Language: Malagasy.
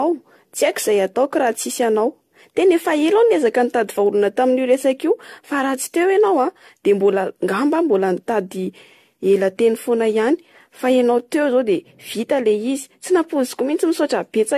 tsy haiko izay ataoko raha tsisy anao. Tena efa ela aho no niezaka nitady vahaolana tamin'io resaka io. Fa raha tsy teo enao a, dia mbola- angamba mbola nitady ela teny foana ihany. Fa enao teo izao de vita ilay izy. Tsy nampoiziko mihitsy, misaotra betsaka